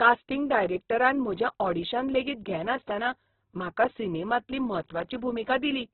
Casting डायरेक्टरान म्हजें audition लेगीत घेनासतना म्हाका सिनेमांतली म्हत्वाची भुमिका दिली.